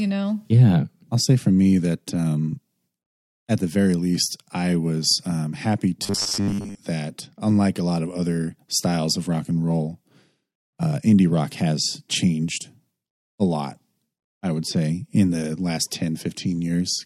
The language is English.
you know? Yeah. I'll say for me that um, at the very least, I was um, happy to see that, unlike a lot of other styles of rock and roll, uh, indie rock has changed a lot, I would say, in the last 10, 15 years.